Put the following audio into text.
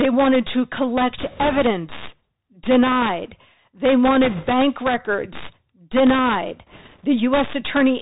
They wanted to collect evidence, denied. They wanted bank records, denied. The U.S. attorney